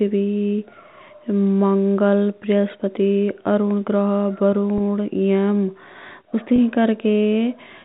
पृथ्वी, मंगल, बृहस्पति, अरुण ग्रह, वरुण, यम उस्तिही कर्के